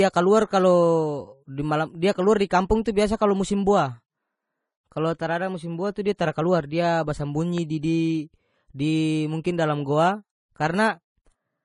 kaluar kalo di malam dia kaluar di kampung tu biasa kalo musim buah kalo tarada musim buah tu dia tara kaluar dia basambunyi didi- di mungkin dalam goa karena